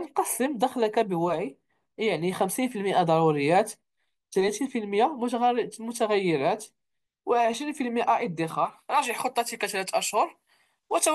قسم دخلك بوعي يعني 50% ضروريات 30% متغر- متغيرات و20% ادخار راجع خطتك ثلاث أشهر وتوكل